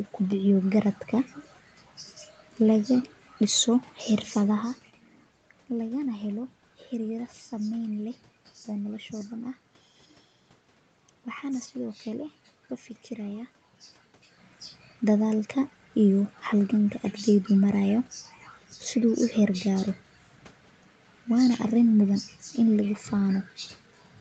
diso nolosha lagana helo waxyaaba badan waana arin mudan in lagu faano.